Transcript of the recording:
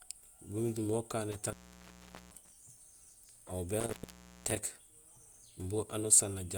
Bu nujumé ukaan aw béŋaar bo anusaan najaam